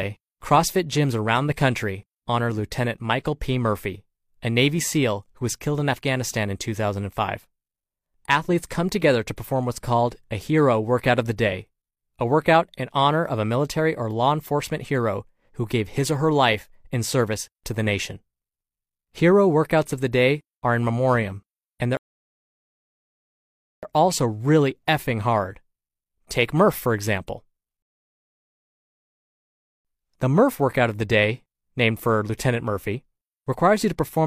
Day, CrossFit gyms around the country honor Lieutenant Michael P. Murphy, a Navy SEAL who was killed in Afghanistan in 2005. Athletes come together to perform what's called a hero workout of the day, a workout in honor of a military or law enforcement hero who gave his or her life in service to the nation. Hero workouts of the day are in memoriam, and they're also really effing hard. Take Murph, for example. The Murph workout of the day, named for Lieutenant Murphy, requires you to perform